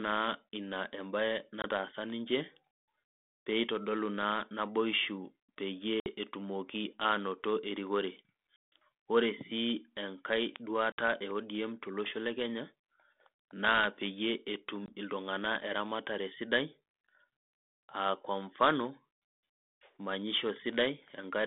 naa ina embae nataasa ninche, pee eitodolu naa naboishu naa peyie atum erikore. Ore ii enkai duata e ODM tolosho le Kenya naa oeyie etum iltung'ana eramatare sidai aa kwa mfano manyisho sidai, enkare